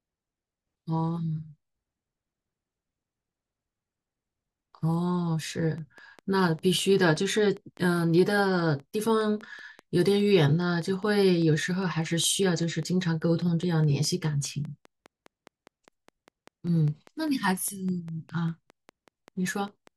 哦哦，是，那必须的，就是嗯、呃离的地方有点远呢，就会有时候还是需要就是经常沟通，这样联系感情。嗯，那你孩子啊，你说。